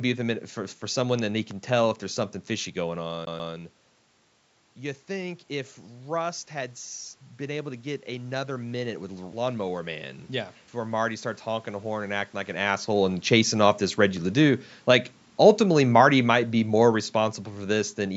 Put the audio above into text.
be with a minute for, for someone, then he can tell if there's something fishy going on you think if Rust had been able to get another minute with Lawnmower Man, yeah, before Marty starts honking a horn and acting like an asshole and chasing off this Reggie Ledoux, like ultimately Marty might be more responsible for this than